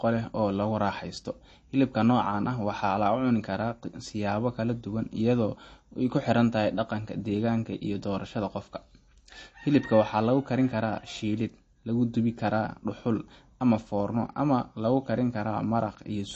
leh, oo lagu raaxaysto. Hilibka noocan ah waxaa la cuni karaa siyaabo kala duwan iyadoo ku xiran dhaqanka, deegaanka, iyo doorashada qofka. Hilibka waxaa lagu karin karaa shiilid, lagu dubi karaa dhuxul ama foorno, ama lagu kari karaa maraq iyo